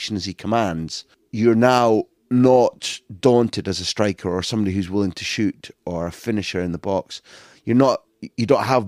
as he commands, you're now not daunted as a striker or somebody who's willing to shoot or a finisher in the box. You're not you don't have